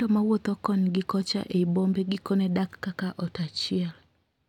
mawuotho kon gi kocha ei bombe gikone dak kaka ot achiel.